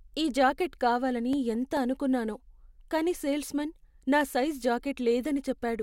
ఈ జాకెట్ కావాలని ఎంత అనుకున్నానో, కానీ సేల్స్మాన్ నా సైజు జాకెట్ లేదని చెప్పాడు.